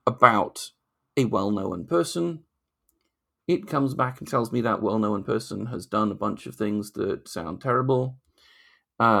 about a well known person. It comes back and tells me that well known person has done a bunch of things that sound terrible,